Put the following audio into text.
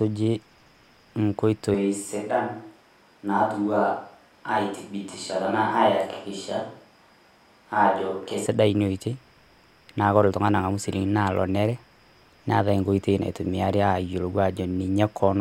ojo nkweitoi sidaan atua aitibitishaa taana ayaakikisha ajo kesidai enia otoi naa ore iltung'ani ang'amu silingini naa loneere neeta nkoitoi natumiare ajo ninye koon